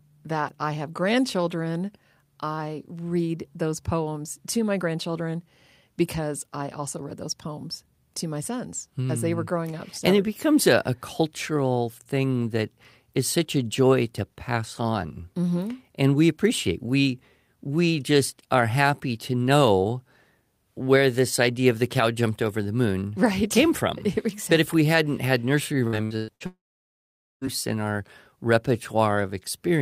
that I have grandchildren, I read those poems to my grandchildren because I also read those poems to my sons mm. as they were hmm. growing up. So. And it becomes a, a, cultural thing that is such a joy to pass on. Mm-hmm. And we appreciate. We we just are happy to know where this idea of the cow jumped over the moon right. came from. exactly. But if we hadn't had nursery rhymes as children, Goose in our repertoire of experience,